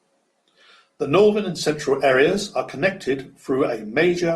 The northern and central areas are connected through a major